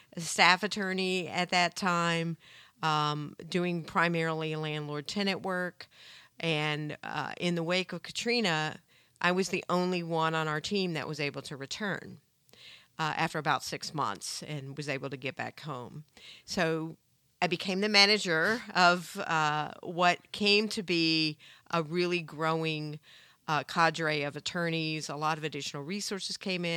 staff attorney at that time um, doing primarily landlord tenant work. And uh, in the wake of Katrina, I was the only one on our team that was able to return uh, after about six months and was able to get back home. So I became the manager of uh, what came to be a really growing uh, cadre of attorneys. A lot of additional resources came